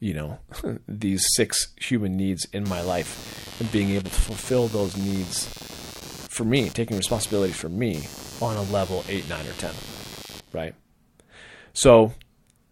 you know, these six human needs in my life and being able to fulfill those needs for me, taking responsibility for me on a level 8, 9, or 10, right? So,